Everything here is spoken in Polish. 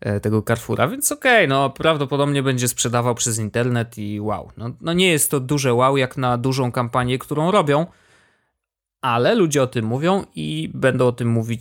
E, tego Carrefoura, więc okej, okay, no prawdopodobnie będzie sprzedawał przez internet i wow. No, no nie jest to duże wow jak na dużą kampanię, którą robią, ale ludzie o tym mówią i będą o tym mówić